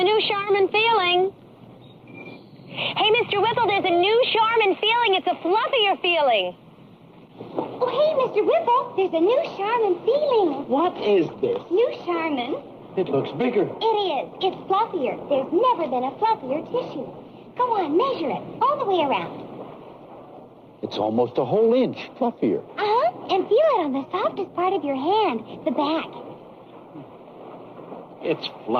new Charmin feeling. Hey, Mr. Whipple, there's a new Charmin feeling. It's a fluffier feeling. Oh, hey, Mr. Whipple, there's a new Charmin feeling. What is this? New Charmin. It looks bigger. It is. It's fluffier. There's never been a fluffier tissue. Go on, measure it all the way around. It's almost a whole inch fluffier. Uh huh. And feel it on the softest part of your hand, the back. It's